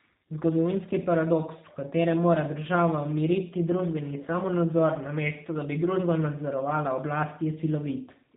Zgodovinski paradoks, v katerem mora država miriti družbeni samonadzor, namesto da bi družba nadzorovala oblast, je silovit.